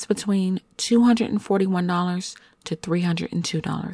between $241 to $302